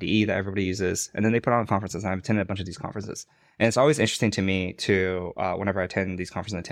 IDE that everybody uses. And then they put on conferences. And I've attended a bunch of these conferences. And it's always interesting to me to, uh, whenever I attend these conferences and